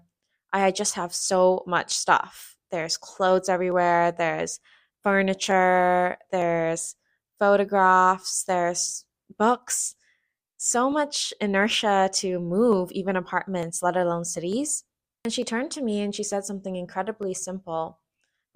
I just have so much stuff. There's clothes everywhere, there's furniture, there's photographs, there's books, so much inertia to move, even apartments, let alone cities. And she turned to me and she said something incredibly simple,